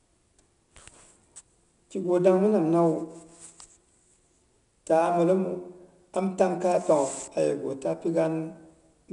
kigu dangminan nawu, ta a milemu, am tangkai panghot ayyu tapi gaan